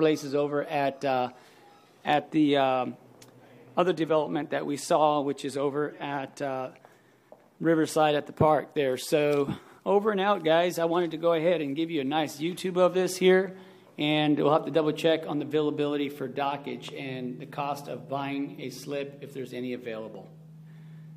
places over at uh, at the um, other development that we saw, which is over at. Uh, Riverside at the park there. So over and out, guys. I wanted to go ahead and give you a nice YouTube of this here. And we'll have to double check on the availability for dockage and the cost of buying a slip if there's any available.